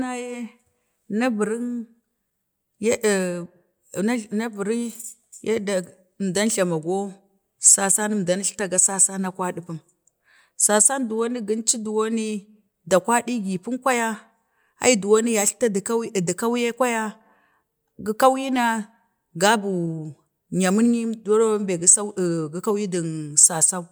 tənaye, na buring na burin yadda əmɗan ghamago sasan, əmɗan əjltago sasang mu a kwaɗimpum, sasan dowon guncu dowoni da kwadigipum kwaya ai dowan yajiltadik dek kawai kwaya gu kawai na gabun, nyamin ni duno be ke gi, ku koyi du sasou